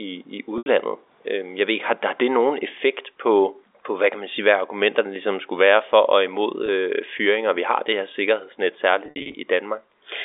i, i udlandet. Øhm, jeg ved ikke, har, har det nogen effekt på, på, hvad kan man sige, hvad argumenterne ligesom skulle være for og imod øh, fyringer? Vi har det her sikkerhedsnet, særligt i, i Danmark.